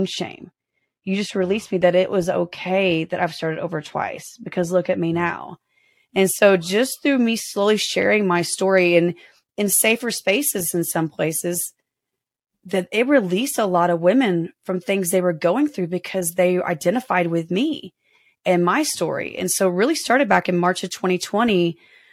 shame. You just released me that it was okay that I've started over twice because look at me now." And so, just through me slowly sharing my story and in safer spaces in some places, that it released a lot of women from things they were going through because they identified with me and my story. And so really started back in March of 2020